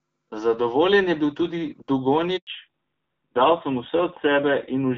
Zadovoljen je bil tudi Dugonjić: "Dal sem vse od sebe in